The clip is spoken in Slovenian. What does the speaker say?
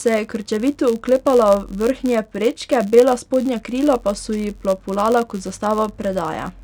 se je krčevito oklepala vrhnje prečke, bela spodnja krila pa so ji plapolala kot zastava predaje.